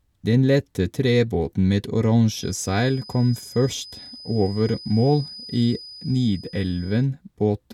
Den lette trebåten med oransje seil kom først over mål i Nidelven